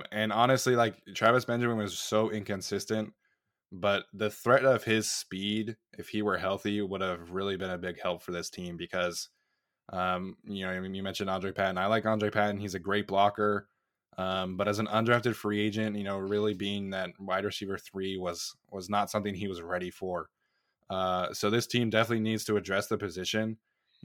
and honestly, like Travis Benjamin was so inconsistent but the threat of his speed, if he were healthy, would have really been a big help for this team because, um, you know, I mean, you mentioned Andre Patton. I like Andre Patton. He's a great blocker. Um, but as an undrafted free agent, you know, really being that wide receiver three was was not something he was ready for. Uh, so this team definitely needs to address the position.